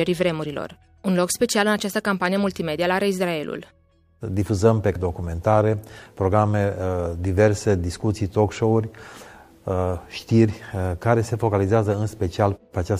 vremurilor. Un loc special în această campanie multimedia la are Israelul. Difuzăm pe documentare, programe uh, diverse, discuții, talk show-uri, Uh, știri uh, care se focalizează în special pe această